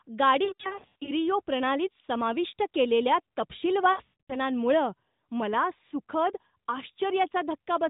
गाडीच्या स्टिरिओ प्रणालीत समाविष्ट केलेल्या तपशीलवार सूचनांमुळं मला सुखद आश्चर्याचा धक्का